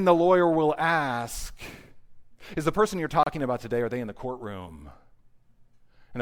the lawyer will ask, Is the person you're talking about today, are they in the courtroom? And